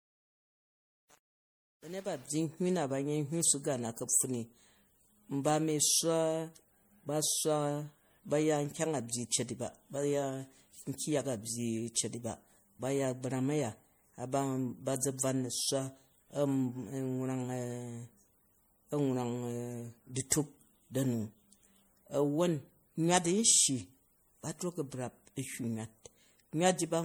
kpungtum bagungang banyet ba a byyi nhyuu na ban yei nhyuu sugar kapffun ni nba mi adura, ba swa ba ya nkyang a byii cet di ba, ba ya gbram aye, ba ʒa bvwan a swa, am wan an wrang du̱tuk da nu, awon mywat nshyi ba drok a brap ahywu nywat, nywat ba